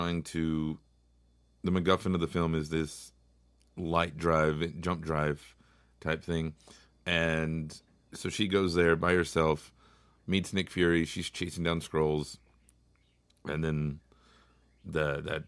trying to. The MacGuffin of the film is this light drive, jump drive type thing, and so she goes there by herself, meets Nick Fury. She's chasing down Skrulls and then the that's